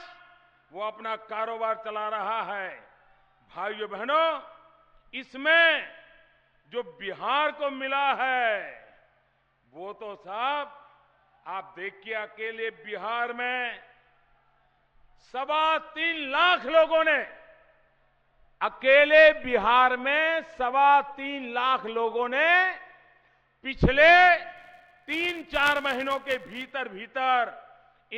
वो अपना कारोबार चला रहा है भाइयों बहनों इसमें जो बिहार को मिला है वो तो साहब आप देखिए अकेले बिहार में सवा तीन लाख लोगों ने अकेले बिहार में सवा तीन लाख लोगों ने पिछले तीन चार महीनों के भीतर भीतर